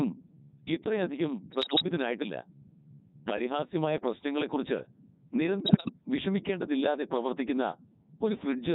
ഇത്രയധികം പ്രകോപിതനായിട്ടില്ല. പരിഹാസ്യമായ പ്രശ്നങ്ങളെക്കുറിച്ച് നിരന്തരം വിഷമിക്കേണ്ടതില്ലാതെ പ്രവർത്തിക്കുന്ന ഒരു ഫ്രിഡ്ജ്